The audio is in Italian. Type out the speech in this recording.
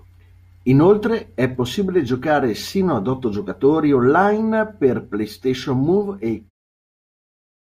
Inoltre è possibile giocare sino ad otto giocatori online per PlayStation Move e Kinect.